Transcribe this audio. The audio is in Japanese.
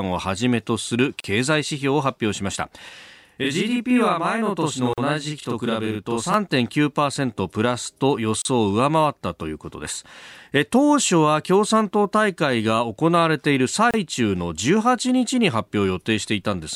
をはじめとする経済指標を発表しました GDP は前の年の同じ時期と比べると3.9%プラスと予想を上回ったということです当初は共産党大会が行われている最中の18日に発表を予定していたんです